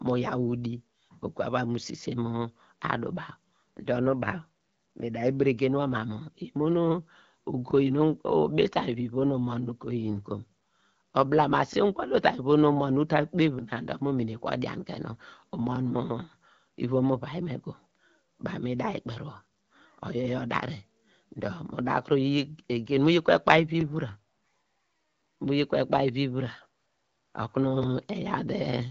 mu yaw udi mu va mu sise mu adu bav dor nu baw me da yi biregen wor mam mu imo ugo yin kom, obilamasi ugbolitainy vo nu umon nu uta kpav na dor mor mene kuwo odion ke nu umon mu ivom uvai me kom, baw ma da yi kperi wor, oyor nyi dare dor mu da kiri yi kwe ku baw uvi- vura okunu iya te.